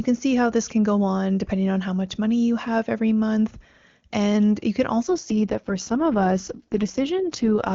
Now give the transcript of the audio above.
can see how this can go on depending on how much money you have every month. And you can also see that for some of us, the decision to up